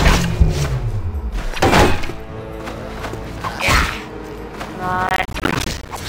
Nice.